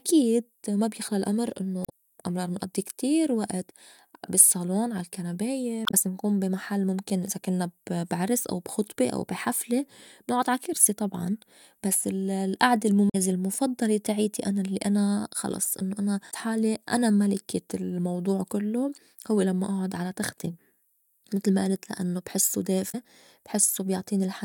أكيد ما بيخلى الأمر إنّو أمرار نئضّي كتير وقت بالصّالون عالكنباية، بس نكون بي محل مُمكن إذا كنّا ب- بعرس أو بخطبة أو بي حفلة ناعُد عا كرسي طبعاً، بس ال- الئعدة المُميّزة المُفضّلة تاعيتي أنا الّي أنا خلص إنّو أنا حالي أنا ملكة الموضوع كلّو هوّ لمّا اعُد على تختي متل ما إلت لأنّو بحسّو دافي بحسّو بيعطيني